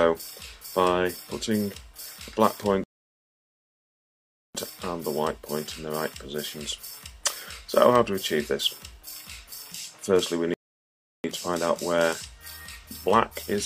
go by putting the black point and the white point in the right positions. So how do we achieve this? Firstly we need to find out where black is